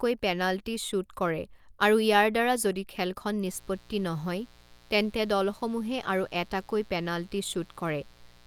penalty shoot কৰে আৰু ইয়াৰ দ্বাৰা যদি খেলখন নিষ্পত্তি নহয়, তেন্তে দলসমূহে আৰু এটাকৈ পেনাল্টি শ্বুট কৰে